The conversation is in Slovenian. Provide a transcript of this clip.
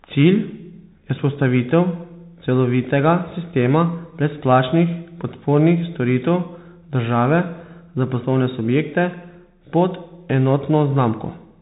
Cilj je vzpostavitev celovitega sistema brezplačnih podpornih storitev države za poslovne subjekte pod enotno znamko.